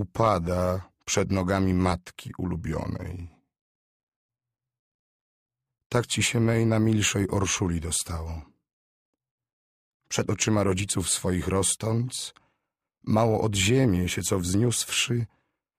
upada przed nogami matki ulubionej. Tak ci się mej na milszej orszuli dostało. Przed oczyma rodziców swoich rosnąc, mało od ziemi się co wzniósłszy,